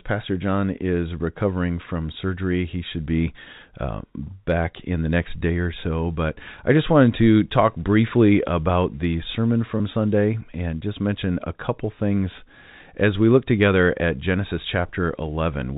Pastor John is recovering from surgery. He should be uh, back in the next day or so. But I just wanted to talk briefly about the sermon from Sunday and just mention a couple things as we look together at Genesis chapter 11.